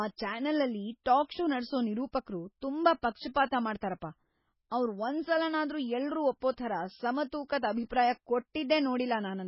ಚಾನೆಲಲ್ಲಿ talk show ನಡ್ಸೋ ನಿರೂಪಕ್ರು ತುಂಬಾ ಪಕ್ಷಪಾತ ಮಾಡ್ತಾರಪ, ಅವ್ರ್ ಒಂದ್ಸಲನಾದ್ರೂ ಎಲ್ರೂ ಒಪ್ಪೋ ಥರ ಸಮತೂಕದ್‌ ಅಭಿಪ್ರಾಯ ಕೊಟ್ಟಿದ್ದೇ ನೋಡಿಲ್ಲ ನಾನಂತೂ.